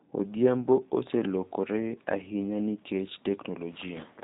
Odhiambo oselokore ahinya nikech teknolojia.